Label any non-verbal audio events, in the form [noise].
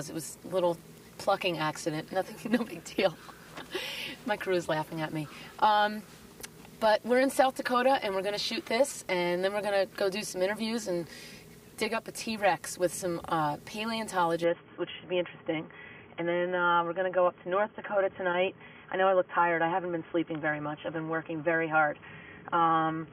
It was a little plucking accident. [laughs] Nothing, no big deal. [laughs] My crew is laughing at me. Um, but we're in South Dakota and we're going to shoot this and then we're going to go do some interviews and dig up a T-Rex with some uh, paleontologists, which should be interesting. And then uh, we're going to go up to North Dakota tonight. I know I look tired. I haven't been sleeping very much. I've been working very hard. Um,